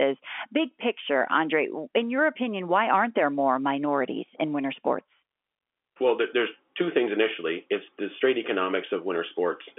Big picture, Andre, in your opinion, why aren't there more minorities in winter sports? Well, there's two things initially. It's the straight economics of winter sports,